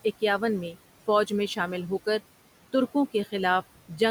اکیاون میں فوج میں شامل ہوکر ترکوں کے خلاف